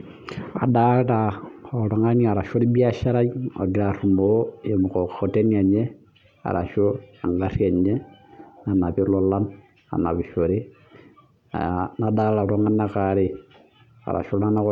Adolta oltungani ashu orbiasharai ogira arumoo emukokoteni enye arashu engari enye nanapie ilolan , nadolta iltunganak aare ashu iltunganak